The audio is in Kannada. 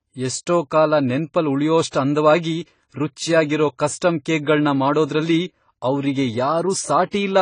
ಎಷ್ಟೋ ಕಾಲ ನೆನ್ಪಲ್ ಉಳ್ಯೋಷ್ಟು ಅಂದ್ವಾಗಿ, ರುಚ್ಯಾಗಿರೋ ಕಸ್ಟಮ್ ಕೇಕ್ಗಳ್ನ ಮಾಡೋದ್ರಲ್ಲಿ ಅವ್ರಿಗೆ ಯಾರೂ ಸಾಟಿ ಇಲ್ಲ